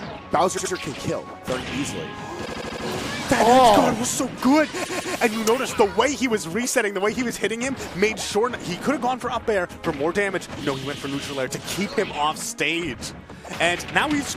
Bowser can kill very easily. That oh. guard was so good. And you notice the way he was resetting, the way he was hitting him, made sure he could have gone for up air for more damage. No, he went for neutral air to keep him off stage. And now he's